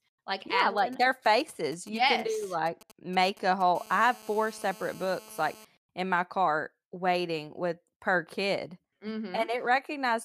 Like yeah, like their faces. You yes. can do like make a whole I have four separate books like in my cart waiting with per kid. Mm-hmm. And it recognizes